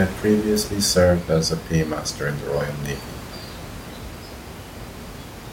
had previously served as a paymaster in the Royal Navy.